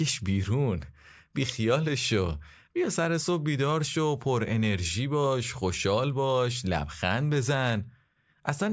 بیرون بی خیالش شو بیا سر صبح بیدار شو پر انرژی باش خوشحال باش لبخند بزن اصلا